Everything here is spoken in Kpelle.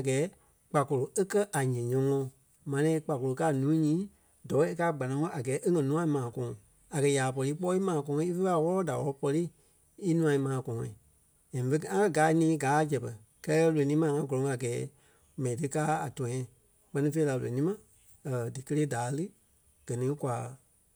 gɛɛ kpakolo e kɛ́ a nyî-nyɔmɔɔ. Maa nɛ̃ɛ kpakolo káa a núu nyii dɔɔ káa a kpanaŋɔɔi a gɛɛ e ŋɔ nûa maa kɔ̃ɔŋ. A kɛ̀ ya ɓa pɔri íkpɔɔi í maa kɔ̃ɔŋ ífe pâi wɔ́lɔ-wɔlɔ da wɔlɔ-wɔlɔ pɔri ínûa maa kɔ̃ɔŋ. And fé ŋa gaa nii gáa a zɛpɛ kɛɛ lonii ma ŋa gɔlɔŋ a gɛɛ mɛni ti káa a tɔ̃yâ kpɛ́ni fêi la lonii ma díkelee da lí gɛ ni kwa,